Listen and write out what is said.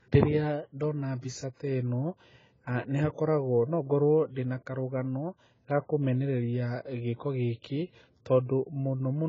Rĩrĩa ndona mbica ta ĩno, nĩhakoragwo, nongorwo ndĩna karũgano ga kũmenereria gĩĩko gĩkĩ, tondũ mũnomũno